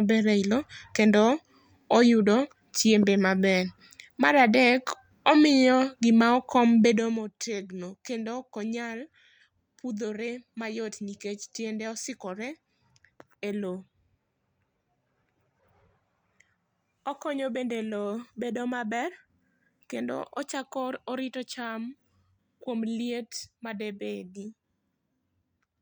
maber ei lowo, kendo oyudo chimbe maber. Mar adek, omiyo gima okom bedo motegno, kendo okonyal pudhore mayot, nikech tiende osikore e lowo. Okonyo bende lowo bedo maber, kendo ochako orito cham kuom liet madebedi.